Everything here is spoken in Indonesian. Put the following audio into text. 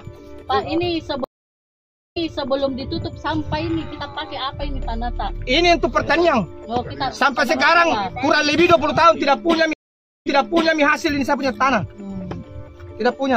Pak, ini sebelum ditutup sampai ini kita pakai apa ini tak? Ini untuk pertanian. Oh, kita sampai sekarang apa? kurang lebih 20 tahun tidak punya mi hasil ini saya punya tanah. Hmm. Tidak punya.